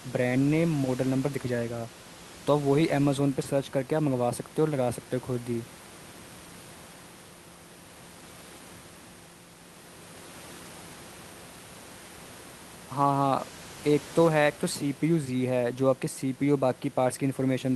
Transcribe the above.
brand name model number दिख जाएगा तो आप वही अमेज़ोन पे सर्च करके आप मंगवा सकते हो लगा सकते हो खुद ही हाँ हाँ एक तो है एक तो सीपीयू जी है जो आपके सीपीयू बाकी पार्ट्स की इन्फॉर्मेशन